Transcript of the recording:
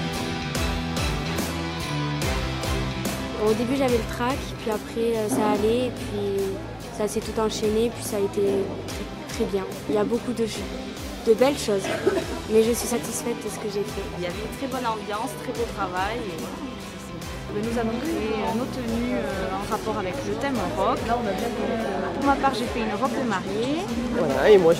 au début j'avais le trac, puis après euh, ça allait, puis ça s'est tout enchaîné, puis ça a été très, bien. Il y a beaucoup de, belles choses, mais je suis satisfaite de ce que j'ai fait. Il y avait une très bonne ambiance, très beau travail. Nous avons créé euh, nos tenues euh, en rapport avec le thème rock. Pour ma part, j'ai fait une robe de mariée. Voilà, et moi j'ai